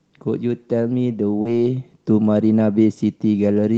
could you tell me the way to Marina Bay City Gallery